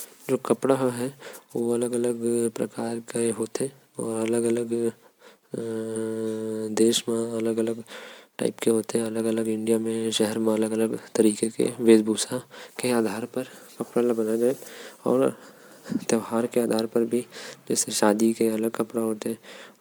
पोशाक भी बहुते प्रकार के होथे। जेके लोग मन अलगे अलग समय म पहन्थे। लोग मन साड़ी पहन्थे। जो कि शादी पारटी